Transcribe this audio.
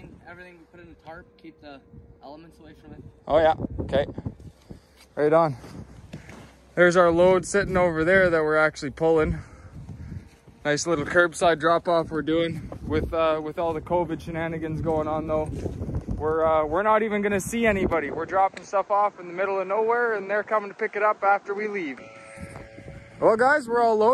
tarp, keep the elements away from it. Oh yeah, okay. Right on. There's our load sitting over there that we're actually pulling. Nice little curbside drop off we're doing with uh, with all the COVID shenanigans going on though. We're uh, we're not even gonna see anybody. We're dropping stuff off in the middle of nowhere and they're coming to pick it up after we leave. Well guys, we're all